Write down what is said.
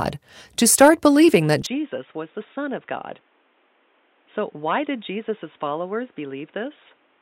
to start believing that Jesus was the Son of God. So, why did Jesus' followers believe this?